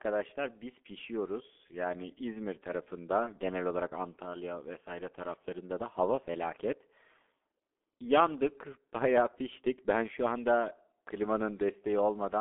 arkadaşlar biz pişiyoruz. Yani İzmir tarafında genel olarak Antalya vesaire taraflarında da hava felaket. Yandık, bayağı piştik. Ben şu anda klimanın desteği olmadan